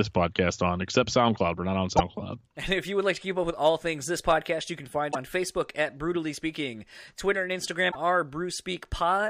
this podcast on, except SoundCloud. We're not on SoundCloud. And if you would like to keep up with all things this podcast, you can find us on Facebook at Brutally Speaking. Twitter and Instagram are Bruce Speak Pod.